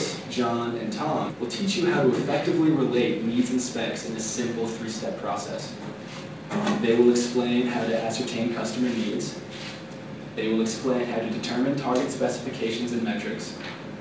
John, and Tom, will teach you how to effectively relate needs and specs in a simple three-step process. They will explain how to ascertain customer needs. They will explain how to determine target specifications and metrics.